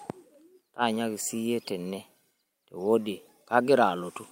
taanyuaki siiyie tene te wodi kaagira aalotu